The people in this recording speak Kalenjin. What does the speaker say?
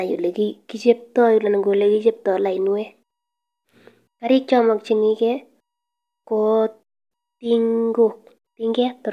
olekiyepta lainwek, karik chamikchinek ko tingok